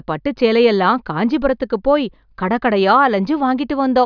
பட்டுச் சேலையெல்லாம் காஞ்சிபுரத்துக்கு போய் கடை கடையா அலைஞ்சு, வாங்கிட்டு வந்தோம்..